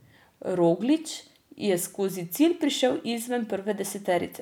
Roglič je skozi cilj prišel izven prve deseterice.